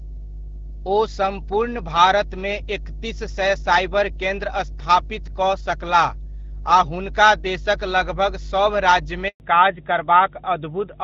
ओ सम्पूर्ण भारतमे एकतीस सए साइबर केन्द्र स्थापित कऽ सकलाह आ हुनका देशक लगभग सभराज्यमे काज करबाक अद्भुत